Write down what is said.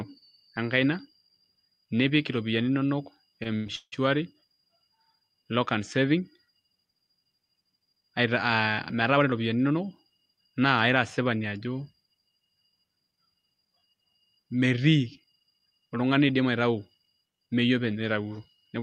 enkaina, nipik iropiyiai inonok mshwari, lock and saving metaa ore iropiyiani inonok, naa ira asipani ajo metii oltungani oidim aitayu ,meyie openy oitayio. neeku